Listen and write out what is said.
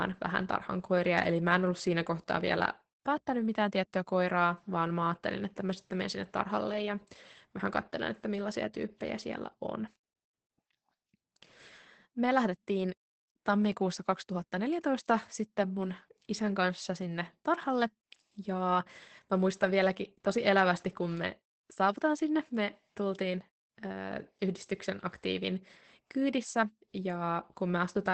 vähän tarhan koiria. Eli mä en ollut siinä kohtaa vielä päättänyt mitään tiettyä koiraa, vaan mä ajattelin, että mä sitten menen sinne tarhalle ja vähän katselen, että millaisia tyyppejä siellä on. Me lähdettiin tammikuussa 2014 sitten mun isän kanssa sinne tarhalle. Ja mä muistan vieläkin tosi elävästi, kun me saavutaan sinne. Me tultiin ö, yhdistyksen aktiivin kyydissä ja kun me astutaan